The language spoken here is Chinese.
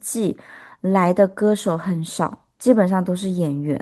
季来的歌手很少，基本上都是演员。